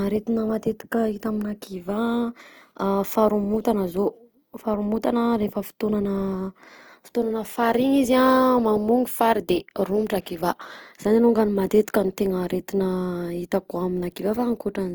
aretina ita matetiky amina kiva a faharomotana zao faharomotana rehefa fotoanana fotoanana fary iny izy a mamogno fary a de rombotra kiva zany longany matetika tena aretina itako amina kiva fa akotran'izany